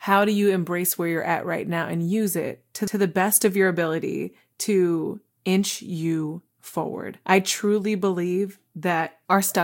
how do you embrace where you're at right now and use it to the best of your ability to inch you forward? I truly believe that our stuck